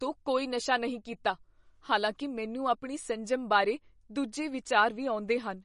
ਤੋਂ ਕੋਈ ਨਸ਼ਾ ਨਹੀਂ ਕੀਤਾ, ਹਾਲਾਂਕਿ ਮੈਨੂੰ ਆਪਣੀ ਸੰਜਮ ਬਾਰੇ ਦੂਜੇ ਵਿਚਾਰ ਵੀ ਆਉਂਦੇਹਨ